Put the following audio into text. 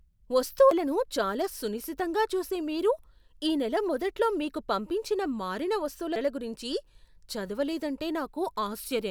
వస్తువుల ధరలను చాలా సునిశితంగా చూసే మీరు ఈ నెల మొదట్లో మీకు పంపించిన మారిన వస్తువుల ధరల గురించి చదవలేదంటే నాకు ఆశ్చర్యంగా